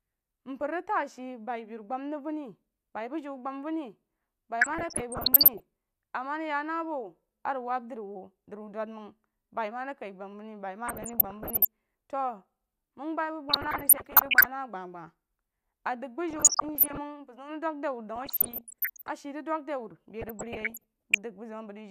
mpər rig təng ashi bai beru gbam vən ni bai buvu gbam vəmi bai ma de kai gbam vəm ni ama rig yai na bo arig wab dri wu dri wu don məng bai ma de kai gbam vən ni bai magani gbam vən ni to məng bai bu gbam na rig shí kəi rig gba na a gbag ba a dəng muju məng jei məng mpər zeun rig dəng de wuru dəng a shíí, a shii rig dang de wuru bei rig banyeh bəng dəng bu zeun a bəng rig